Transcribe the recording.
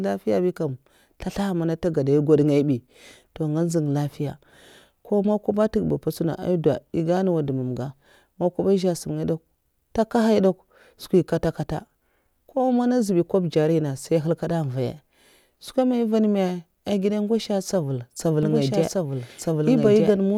lafiya bi kam, nta slaha mana nta ged gwodngai bi to nga nzan lafiya. koma kwoba'n ntev'gabi a mpotsina ai dow ei gana mwa dumamga ma kwoba zhe sam ngaya de kwa ntakahayan de kwa, skwi kata'kata ko mana azbay kwob djari nenga sai'n a nhelkada avaya skweme ai van me? A gide ngwasha an ntsaval, ntsaval nga n'deu nyiba ai gan